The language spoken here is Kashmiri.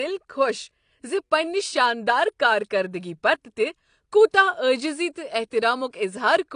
دل خۄش ز پنٛنہ شاندار کارکردگی پتہٕ تہ کوتاہ عاجزی تہٕ احترامک اظہار